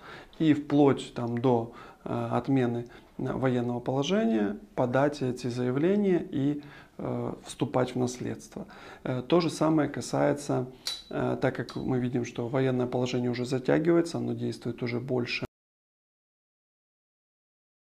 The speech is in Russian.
и вплоть там, до э, отмены э, военного положения подать эти заявления и э, вступать в наследство. Э, то же самое касается Э, так как мы видим, что военное положение уже затягивается, оно действует уже больше